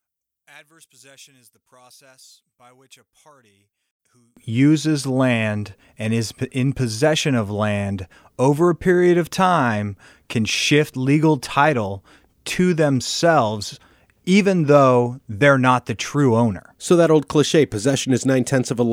Adverse possession is the process by which a party who uses land and is in possession of land over a period of time can shift legal title to themselves even though they're not the true owner. So, that old cliche, possession is nine tenths of a